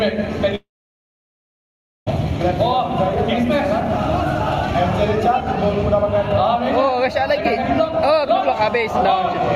lagi. oh, oh, oh, habis oh, oh,